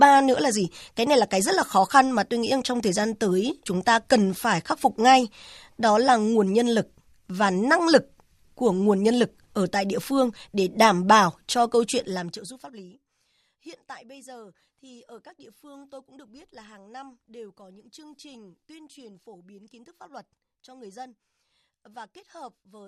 ba nữa nữa là gì cái này là cái rất là khó khăn mà tôi nghĩ trong thời gian tới chúng ta cần phải khắc phục ngay đó là nguồn nhân lực và năng lực của nguồn nhân lực ở tại địa phương để đảm bảo cho câu chuyện làm trợ giúp pháp lý. Hiện tại bây giờ thì ở các địa phương tôi cũng được biết là hàng năm đều có những chương trình tuyên truyền phổ biến kiến thức pháp luật cho người dân và kết hợp với